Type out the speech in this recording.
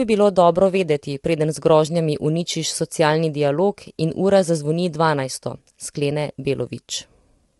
bi bilo dobro vedeti, preden z grožnjami uničiš socialni dialog in ura zazvoni dvanajsto, sklene Belovič.